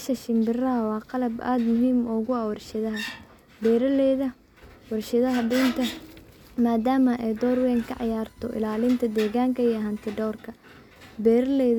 shimbiraha waa qalab aad muhiim ugu ah warshadaha, beeraleyda, iyo warshadaha dunta, maadaama ay door weyn ka ciyaarto ilaalinta deegaanka iyo hanti-dhawrka. Beeraleydu